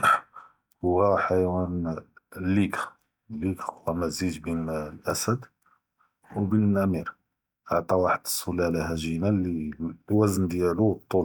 הוא ח’יואן לי ק’לג’, ק’לג’ הוא מיז’אג’ בין אלאסד ובין אלנמר, עטא וחד אלס’לאלה היג’ינה לי אלווזן דיאלו אלטול